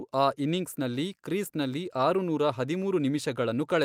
ಆ ಇನ್ನಿಂಗ್ಸ್ನಲ್ಲಿ ಕ್ರೀಸ್ನಲ್ಲಿ ಆರುನೂರ ಹದಿಮೂರು ನಿಮಿಷಗಳನ್ನು